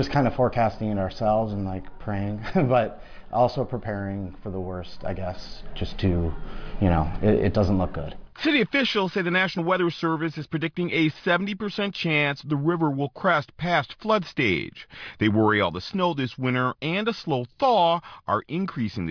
just kind of forecasting it ourselves and like praying, but also preparing for the worst, I guess, just to, you know, it, it, doesn't look good. City officials say the National Weather Service is predicting a 70% chance the river will crest past flood stage. They worry all the snow this winter and a slow thaw are increasing the